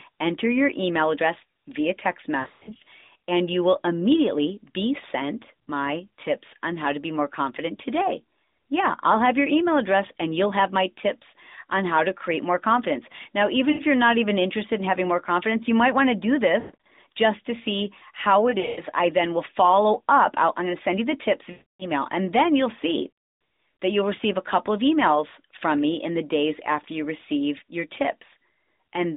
enter your email address via text message and you will immediately be sent my tips on how to be more confident today. Yeah, I'll have your email address and you'll have my tips on how to create more confidence. Now, even if you're not even interested in having more confidence, you might want to do this just to see how it is. I then will follow up. i am going to send you the tips email and then you'll see that you'll receive a couple of emails from me in the days after you receive your tips. And